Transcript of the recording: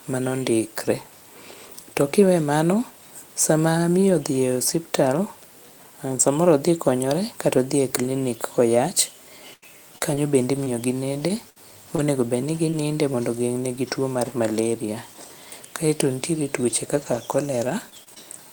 mano ndikre. To kiwe mano sama miyo dhi osiptal samoro odhi konyore kato dhi e klinik koyach , kanyo bende imiyo gi nende monego bedni gininde mondo ogeng' ne gi tuo mar malaria. Kato ntie tuoche kaka cholera